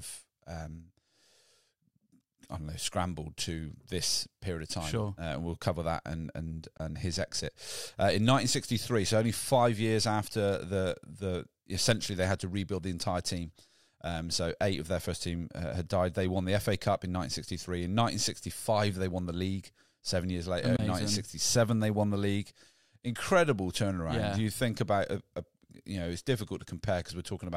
of um, I don't know, scrambled to this period of time. Sure. Uh, and we'll cover that and and and his exit uh, in 1963. So only five years after the the essentially they had to rebuild the entire team. Um, so eight of their first team uh, had died. They won the FA Cup in 1963. In 1965, they won the league. Seven years later, Amazing. in 1967, they won the league. Incredible turnaround. Yeah. You think about a, uh, a uh, you know it's difficult to compare because we're talking